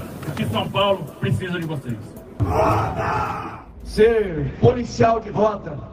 e que São Paulo precisa de vocês. Rota! Ser policial de rota